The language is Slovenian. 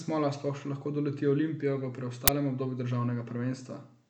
smola sploh še lahko doleti Olimpijo v preostalem obdobju državnega prvenstva?